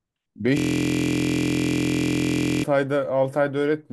500 ayda 6 ayda öğretmiyorlar